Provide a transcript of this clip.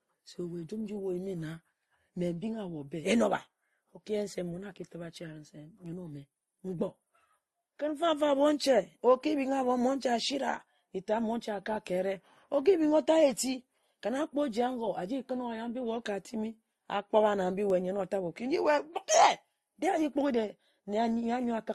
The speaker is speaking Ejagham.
Se we ejum nji oyemi na enob-ah? Oki eyen se mon aki tim achi arung se mama mgbo. Kǝn mfam-fa, abonche oki bing abo, monche asira nji-tat monche akai ka ehre oki yim nann ota yeh eti. Kǝn a kpor i agoe aji kǝn oya mbi we okatimi a kpor ba na mbi, we nyen otabe oki. De-e we, bighe aji kpoghe nne yor